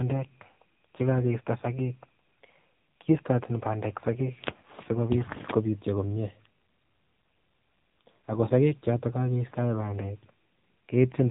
bandek chekokeistoo sogeek ,kistoochin bandek sogeek sikobiit kobityoo komie ak ko sogeek choton kokeistoen bandek I keibchin